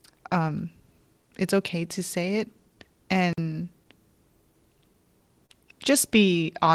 um, it's okay to say it and just be